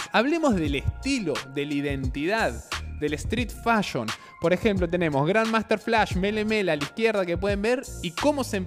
Hablemos del estilo, de la identidad, del street fashion. Por ejemplo, tenemos Grandmaster Flash, Mele Mel a la izquierda que pueden ver y cómo se